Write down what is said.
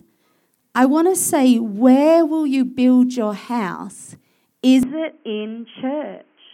I want to say, where will you build your house? Is it in church?